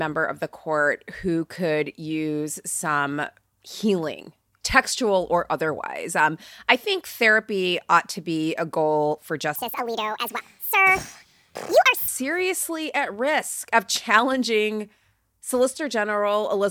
member of the court who could use some healing. Textual or otherwise. Um, I think therapy ought to be a goal for Justice Alito as well. Sir, you are seriously at risk of challenging Solicitor General